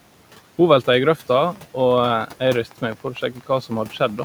Hun velta i grøfta, og jeg reiste meg for å sjekke hva som hadde skjedd, da.